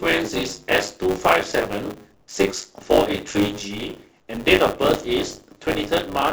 sequence is S two five seven six four eight three G and date of birth is twenty third March